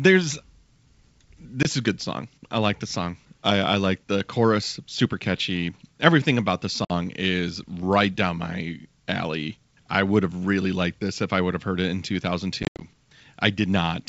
there's this is a good song. I like the song. I, I like the chorus, super catchy. Everything about the song is right down my alley. I would have really liked this if I would have heard it in 2002. I did not.